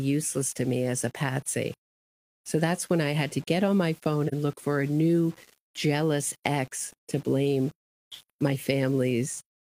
useless to me as a patsy. So that's when I had to get on my phone and look for a new jealous ex to blame my family's